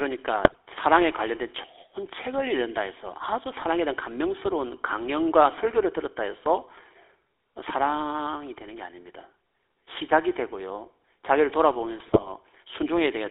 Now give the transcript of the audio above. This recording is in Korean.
그러니까 사랑에 관련된 혼책을 읽는다 해서 아주 사랑에 대한 감명스러운 강연과 설교를 들었다 해서 사랑이 되는 게 아닙니다. 시작이 되고요. 자기를 돌아보면서 순종해야